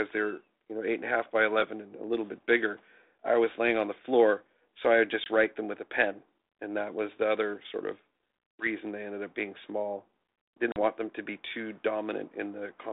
they're, you know, eight and a half by 11 and a little bit bigger, I was laying on the floor. So I would just write them with a pen. And that was the other sort of reason they ended up being small. Didn't want them to be too dominant in the